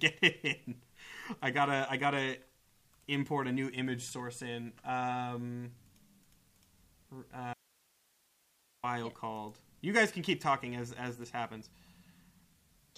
get it in. I gotta I gotta import a new image source in. Um, uh, file called? You guys can keep talking as as this happens.